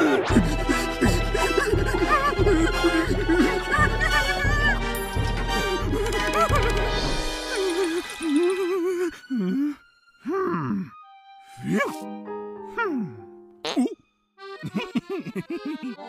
hmm.